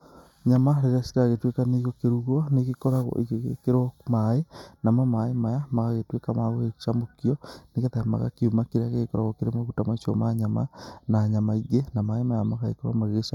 Nyama rĩrĩa ciragĩtuĩka nĩ igũkĩrugwo nĩ igĩkoragwo igĩgĩkĩrwo maĩ, namo maĩ maya magagĩtuĩka ma gũgĩcamũkio nĩgetha magagĩkiuma kĩrĩa gĩgĩkoragwo kĩrĩ maguta macio ma nyama, na nyama ingĩ, na maĩ maya magagĩkorwo magĩgĩcama